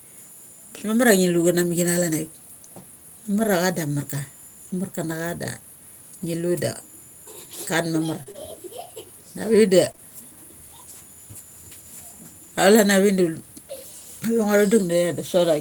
bes mamar a ngi na lu chana mik kana chalan avik mamar a cha da amarka mar kana cha da ngi lu da bes kan mamar. Avivik da klan avik da ngo da ngua thu dung da ithere da sot